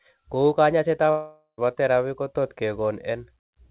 Kou kanyaiset ab nebo therapy kotot kegon en